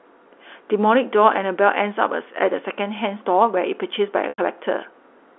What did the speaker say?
demonic doll Annabelle ends up as a at a second hand store where it purchased by a collector